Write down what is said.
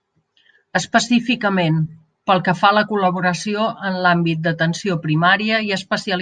Específicament, pel que fa a la col·laboració en l'àmbit d'atenció primària i